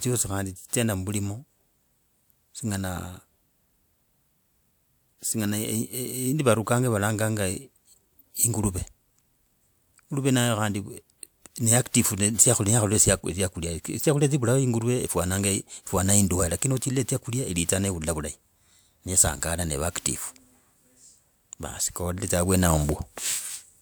dzyosi khandi tsichenda mubulimo singana. Singana yindi varukanga valanganga inguruve, inguruve nayo handi ni active ne syakula eki, syakula nisibulaho inguruve yifwana yindwale lakini nichiele syakula ilidzaa neula vulahi nesangala ni heva active. Baas koole dza avwenavwo mbwo.